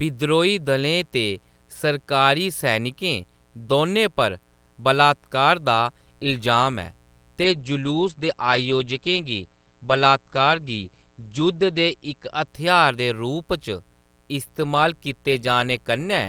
बिद्रोही दलें ते सरकारी सैनिकें, दौनें पर बलात्कार दा इलजाम ऐ ते जुलूस दे आयोजकें गी बलात्कार गी जुद्ध दे इक हथ्यार दे रूप च इस्तेमाल कीते जाने कन्नै